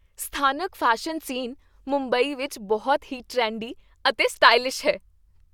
ਸਥਾਨਕ fashion scene Mumbai ਵਿੱਚ ਬਹੁਤ ਹੀ ਟਰੈਂਡੀ ਅਤੇ ਸਟਾਈਲਿਸ਼ ਹੈ।